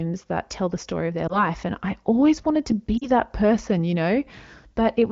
that tell the story of their life and I always wanted to be that person you know but it